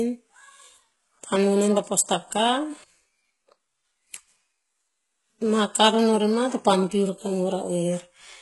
Taneo nen postakah, ma ka to nono rer ma, eo to pam piul akah nora oer.